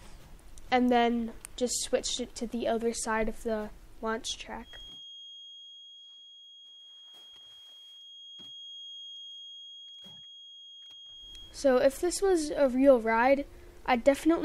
and then just switched it to the other side of the launch track. So if this was a real ride, I'd definitely